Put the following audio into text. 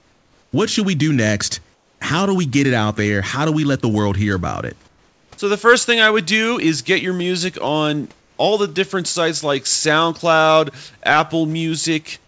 What should we do next? How do we get it out there? How do we let the world hear about it? So the first thing I would do is get your music on all the different sites like SoundCloud, Apple Music,